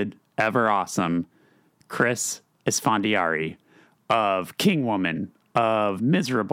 ever awesome Kris Esfandiari of King Woman, of Miserable,